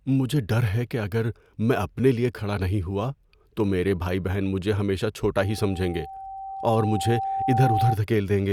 مجھے ڈر ہے کہ اگر میں اپنے لیے کھڑا نہیں ہوا تو میرے بہن بھائی مجھے ہمیشہ چھوٹا ہی سمجھیں گے اور مجھے ادھر ادھر دھکیل دیں گے۔